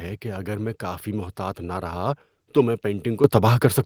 ہے کہ اگر میں کافی محتاط نہ رہا تو میں پینٹنگ کو تباہ کر سکتا